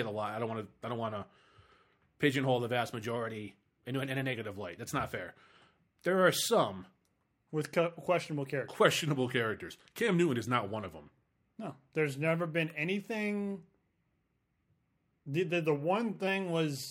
the lot. I don't want to. I don't want to pigeonhole the vast majority in, in a negative light. That's not fair. There are some with co- questionable characters. Questionable characters. Cam Newton is not one of them. No, there's never been anything the the, the one thing was